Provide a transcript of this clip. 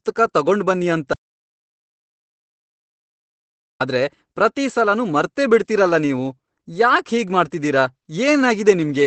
ಪುಸ್ತಕ ತಗೊಂಡ್ಬನ್ನಿ ಅಂತ ಆದ್ರೆ ಪ್ರತೀ ಸಲನೂ ಮರ್ತೇಬಿಡ್ತೀರಲ ನೀವು. ಯಾಕ್ ಹೀಗ್ ಮಾಡ್ತಿದೀರ, ಏನಾಗಿದೆ ನಿಮ್ಗೆ?